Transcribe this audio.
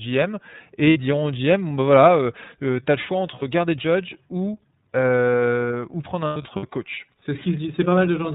GM. Et diront au GM, bah, voilà, euh, tu as le choix entre garder Judge ou ou prendre un autre coach. C'est ce qu'ils se c'est pas mal de gens